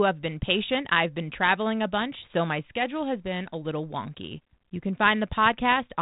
have been patient, I've been traveling a bunch, so my schedule has been a little wonky. You can find the podcast